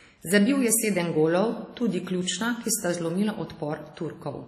Zabil je sedem golov, tudi ključna, ki sta zlomila odpor Turkov.